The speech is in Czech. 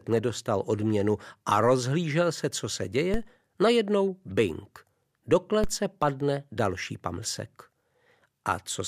nedostal odměnu a rozhlížel se, co se děje, najednou bing. Do klece padne další pamlsek. A co